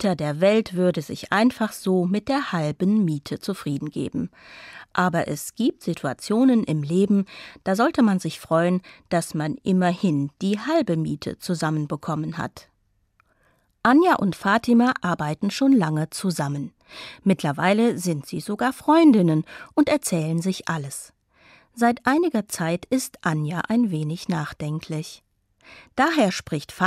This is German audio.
der Welt würde sich einfach so mit der halben Miete zufrieden geben. Aber es gibt Situationen im Leben, da sollte man sich freuen, dass man immerhin die halbe Miete zusammenbekommen hat. Anja und Fatima arbeiten schon lange zusammen. Mittlerweile sind sie sogar Freundinnen und erzählen sich alles. Seit einiger Zeit ist Anja ein wenig nachdenklich. Daher spricht